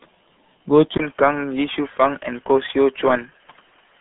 Goh Choon Kang Ye Shufang and Koh Seow Chuan